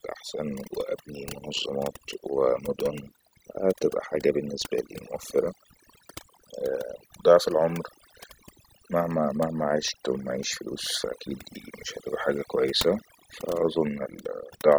احسن وأبني منظمات ومدن هتبئا حاجه بنسبالي موفرة ضعف العمر مهما عشت ومعيش فيلوس فأكيد مش هتبئا حاجه كويسه فأظن ال ضعف